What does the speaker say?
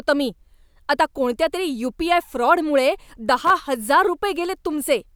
होतं मी. आता कोणत्या तरी यू. पी. आय. फ्रॉडमुळे दहा हजार रुपये गेलेत तुमचे.